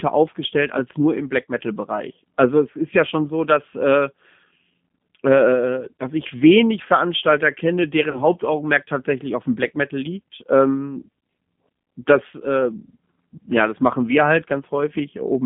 aufgestellt als nur im Black Metal-Bereich. Also es ist ja schon so, dass, äh, äh, äh, dass ich wenig Veranstalter kenne, deren Hauptaugenmerk tatsächlich auf dem Black Metal liegt. Ähm, das, äh, ja, das machen wir halt ganz häufig oben